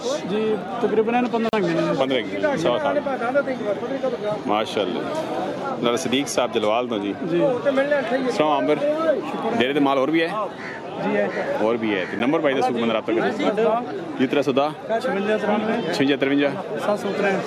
जी तकरीबन पंद्रह महीने पंद्रह महीने सौ साल माशा लड़ा सदीक साहब जलवाल तो जी सौ आमिर डेरे तो माल और भी है और भी है तो नंबर भाई दसो बंदा रब्ता करें जी त्रै सौ छवंजा तरवंजा सत्त सौ त्रेंठ